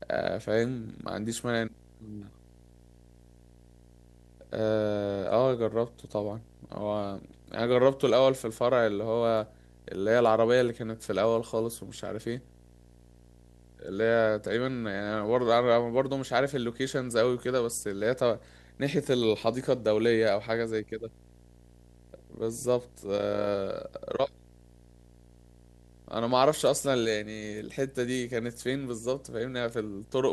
آه، فاهم ما عنديش مانع إن- اه آه، جربته طبعا هو انا جربته الاول في الفرع اللي هو اللي هي العربية اللي كانت في الاول خالص ومش عارف ايه اللي هي تقريبا يعني انا برضه انا برضه مش عارف اللوكيشنز قوي كده بس اللي هي تبع- ناحية الحديقة الدولية او حاجة زي كده بالظبط آه رحت انا ما اعرفش اصلا يعني الحتة دي كانت فين بالظبط فاهمني في الطرق